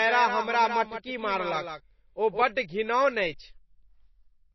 बैरा हमरा मटकी मारलक। ओ बड्ड घिनौन अछि।